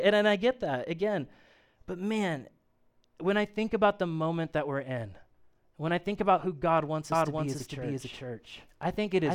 and, and I get that again. But man, when I think about the moment that we're in, when I think about who God wants us to be as a church, I think it is